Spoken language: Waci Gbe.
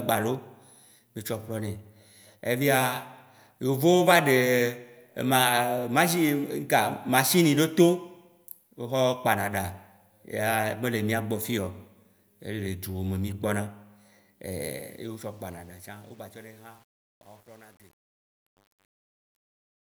gbagbalo, mìtsɔ ƒlɔ nɛ. Evia Yovowo va ɖe ma- machini ga- machini ɖe to wotsɔ kpana ɖa, ya mele mìa gbɔ fiya o, ele duwo me mìkpɔna, ye wo tsɔ kpanɖa, wo gba tsɔ ye hã xɔ ƒlɔna ge. Enuwo ne le mìa gbɔ mìzãna,